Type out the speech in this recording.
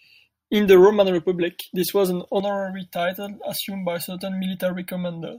In the Roman Republic, this was an honorary title assumed by certain military commanders.